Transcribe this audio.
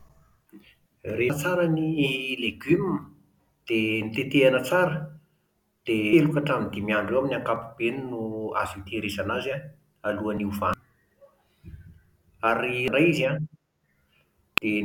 tsara ny legioma, dia notetehana tsara, dia telo ka hatramin'ny dimy andro eo amin'ny ankapobeny no azo itehirizana azy an, alohan'ny hiovan'ny Ary indray izy an dia